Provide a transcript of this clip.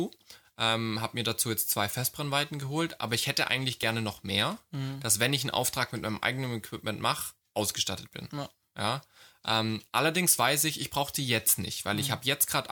Ähm, habe mir dazu jetzt zwei Festbrennweiten geholt, aber ich hätte eigentlich gerne noch mehr, mhm. dass wenn ich einen Auftrag mit meinem eigenen Equipment mache, ausgestattet bin. Ja. ja? Ähm, allerdings weiß ich, ich brauche die jetzt nicht, weil mhm. ich habe jetzt gerade